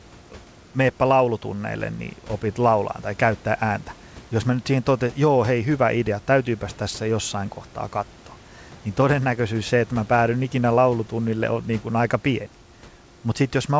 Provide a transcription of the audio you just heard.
meepä laulutunneille, niin opit laulaan tai käyttää ääntä. Jos mä nyt siihen totean, joo hei hyvä idea, täytyypäs tässä jossain kohtaa katsoa, niin todennäköisyys se, että mä päädyn ikinä laulutunnille on niin kuin aika pieni. Mutta sitten jos mä